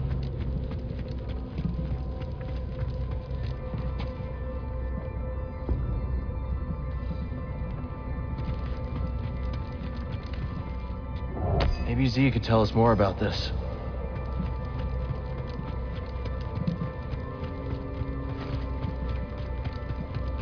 easy, you could tell us more about this.